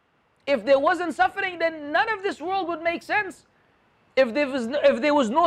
If there wasn't suffering, then none of this world would make sense. If there was no, if there was no